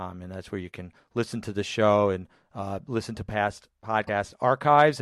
and that's where you can listen to the show and uh, listen to past podcast archives